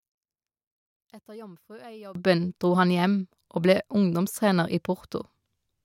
Etter Jomfruøy-jobben dro han hjem og ble ungdomstrener i Porto.